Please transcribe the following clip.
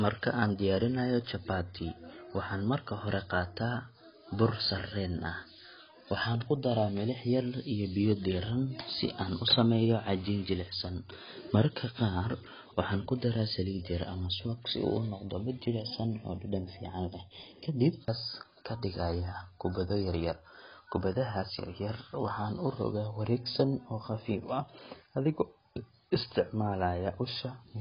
Marka aan diyaarinayo chapati, waxaan marka hore qaataa bur sarreen ah. Waxaan ku daraa milix yar iyo biyo diirran si aan u sameeyo cajiin jilicsan. Mararka qaar waxaan ku daraa saliid yar ama subag si uu u noqdo mid jilicsan oo dhadhan fiican leh. Kadib waxaan cajiinkaas ka dhigayaa kubbado yaryar. Kubbadahaas yar yar waxaan u rogaa wareegsan oo khafiif ah adigoo isticmaalaya usha